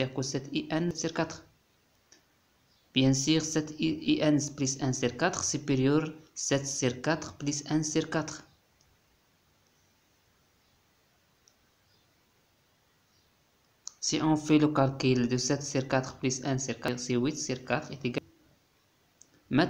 que cette IN 7 sur 4. Bien sûr, cette IN plus 1 sur 4 supérieur 7 sur 4 plus 1 sur 4. Si on fait le calcul de 7 sur 4 plus 1 sur 4, si 8 sur 4 est égal